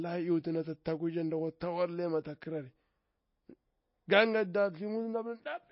wallahi i wutini ata taku dakwa ta war lema a ta ƙriri, nga gatu da thli musu nɗa pila tam